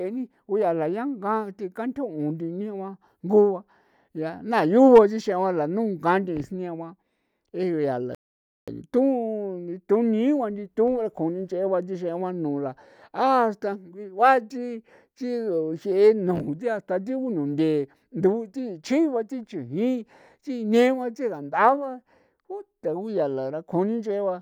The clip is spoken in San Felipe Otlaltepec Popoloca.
ni ku yaa la ianca ti kantuu ti ñao ba ngua yaa na yoo dixe'a ba nunka nthiin tsenao ba tun y tun nigua ni thu ra kjon ko ninchee ba ninxea ba nula hasta juingua chi chi uxee nu kuthan ti un nde thi chigua ti tandaa ba ko ta kuyaala ra ko junchee ba